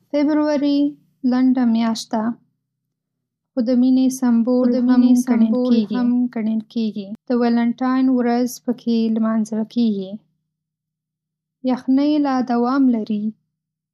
فبروري لنډه میاشت ده، خو د مینې سمبول هم ګڼل کېږي. د ویلنټاین ورځ پکې لمانځل کېږي. یخنۍ لا دوام لري،